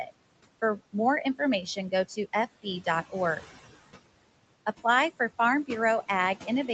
For more information, go to fb.org. Apply for Farm Bureau Ag Innovation